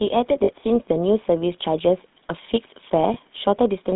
he added that since the new service charges A fixed fare shorter distances